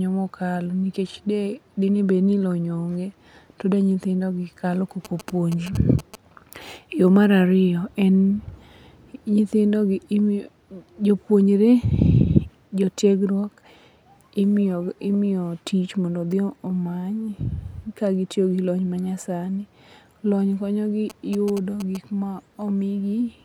mokalo nikech dinebed ni lony onge to de nyithindogi kalo kok opuonji. Yo mar ariyo en ni jotiegruok imiyo tich mondo odhi omany ka gitioyo gi lony manyasani. Lony konyogi yudo gik ma omigi